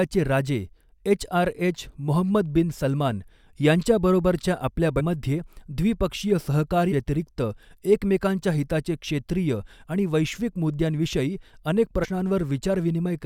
राजे HRH Mohammed bin Salman यांच्याबरोबरच्या आपल्या बैठकीमध्ये व्दिपक्षीय सहकार्याव्यतिरिक्त एकमेकांच्या हिताचे क्षेत्रीय आणि वैश्विक मुद्यांविषयी अनेक प्रश्नांवर विचार विनिमय